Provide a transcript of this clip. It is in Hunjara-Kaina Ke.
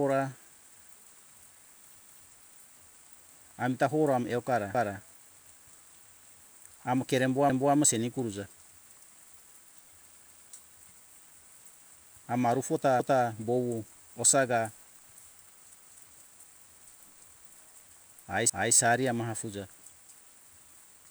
afora amta hora me eukara amo kerembo amo seni kuruza ama arufota bowu osaga aisari ama afuja